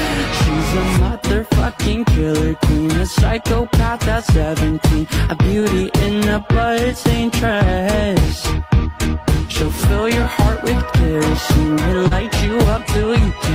She's a motherfucking killer queen A psychopath at 17 A beauty in a bloodstained dress She'll fill your heart with kerosene and will light you up till you